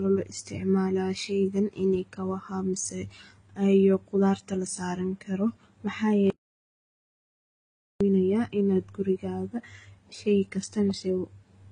oo lo isticmali sheydan ine kabaha mise ,iyo qudarta lasarani karo wxa yele kacawinaya ina gurigaga shey kasta mise